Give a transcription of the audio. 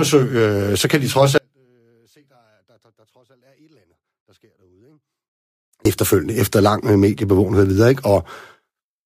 undersøger, øh, så kan de trods Efterfølgende, efter lang øh, mediebevågenhed og videre, ikke? Og